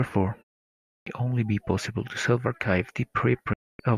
Therefore only be possible to self-archive the pre-print of